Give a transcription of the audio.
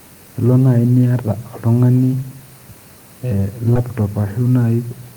ilo nayii niyata oltung'ani laptop arashu